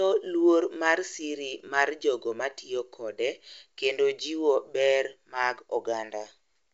luor mar siri mar jogo matiyo kode kendo jiwo ber mag oganda